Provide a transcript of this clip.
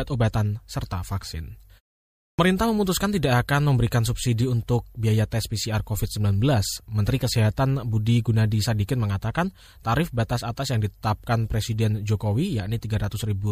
obat-obatan, serta vaksin. Pemerintah memutuskan tidak akan memberikan subsidi untuk biaya tes PCR COVID-19. Menteri Kesehatan Budi Gunadi Sadikin mengatakan tarif batas atas yang ditetapkan Presiden Jokowi yakni Rp300.000